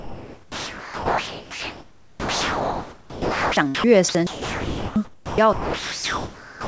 想的越深，要